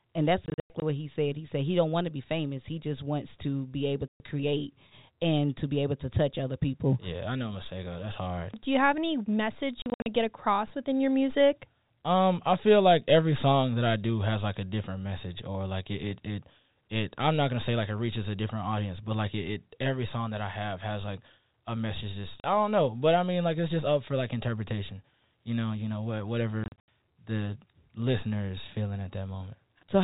and that's exactly what he said he said he don't want to be famous he just wants to be able create and to be able to touch other people yeah i know masego that's hard do you have any message you want to get across within your music um i feel like every song that i do has like a different message or like it it it, it i'm not gonna say like it reaches a different audience but like it, it every song that i have has like a message just i don't know but i mean like it's just up for like interpretation you know you know what whatever the listener is feeling at that moment so